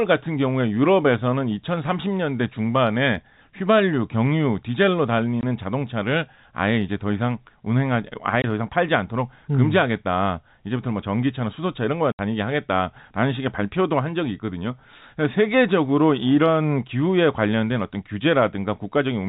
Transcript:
같은 경우에 유럽에서는 2030년대 중반에 휘발유, 경유, 디젤로 달리는 자동차를 아예 이제 더 이상 운행하지, 아예 더 이상 팔지 않도록 음. 금지하겠다. 음. 이제부터뭐 전기차나 수소차 이런 거만 다니게 하겠다라는 식의 발표도 한 적이 있거든요. 세계적으로 이런 기후에 관련된 어떤 규제라든가 국가적인